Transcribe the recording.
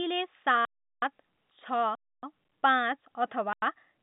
सात, छ, पाँच अथवा